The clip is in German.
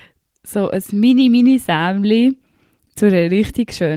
so ein Mini-Mini-Sämli zu einer richtig schönen